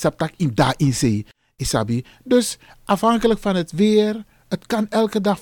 in da in sei isabi dus afhankelijk van het weer het kan elke dag